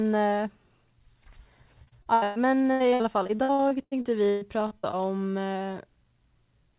äh, ja, men eh, i alla fall idag tänkte vi prata om äh,